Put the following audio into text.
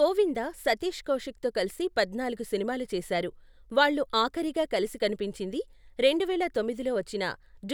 గోవిందా సతీష్ కౌశిక్తో కలిసి పద్నాలుగు సినిమాలు చేసారు, వాళ్ళు ఆఖరిగా కలిసి కనిపించింది రెండువేల తొమ్మిదిలో వచ్చిన